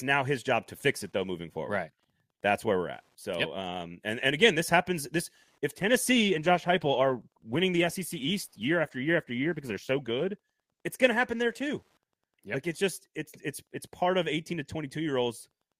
now his job to fix it though moving forward. Right. That's where we're at. So yep. um and and again this happens this if Tennessee and Josh Heupel are winning the SEC East year after year after year because they're so good, it's going to happen there too. Yep. Like it's just it's it's it's part of 18 to 22 year olds